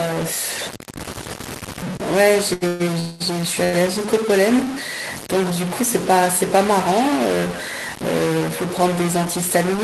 euh, pff. ouais, j'ai, j'ai, je suis allergique au pollen. Donc du coup, c'est pas c'est pas marrant. Euh, euh, faut prendre des antihistaminiques,